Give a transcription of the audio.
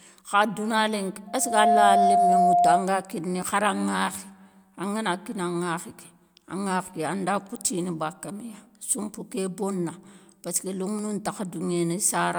kha douna linki esska laya lémé nŋwoutou anga kini khara nŋwakhi, angana kina nŋwakhi ké, aŋakhi ké anda koutini baka méya, soumpou ké bona, pesske lomounou ntakha dounŋéné sarano